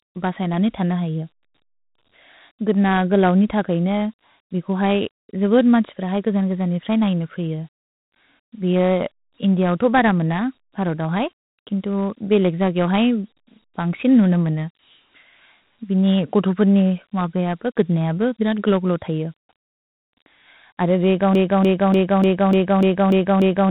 बसैन नि थनहैय। गिद्न गलौनि तकैन, बिअ को है जिबुत् मछ्पर है कजन्-कजनिफ्रै नैन पुइय। भिअ इन्दिअ उतो बदमन परोदौ है, केन्तो बेअ लेक्ज गिअओ है पन्ग्सिन् नुनमन। भिनि कोतोपनि मपेअ ब गिद्नैअ ब बिनत् ग्लो-ग्लो थैय। अर बेअ गौनि